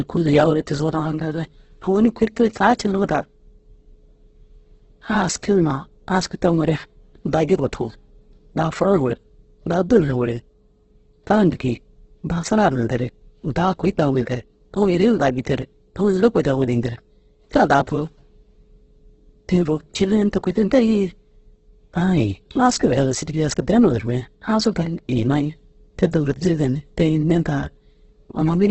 kûrsu yaŋire tigisoo na inda re ogoni kuri tira saga ciiŋa nufadaar a aski numa aski taŋoore daa ciire tun daa fura ni wereniŋ daa dô ni wereniŋ daa ŋiki daa saraga na nterig. daa kôi dagima nterig daŋuŋoo yalii numa daa bîyi terig daŋuŋoo neere kôi daguma daa nterig cirrii yenim kui tira nderiñir a he aski daa ussu digi askuu dinare dirrime askuu gali ai numay te te înni inda amma mîri